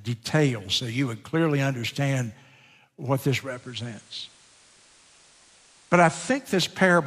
detail so you would clearly understand what this represents. But I think this parable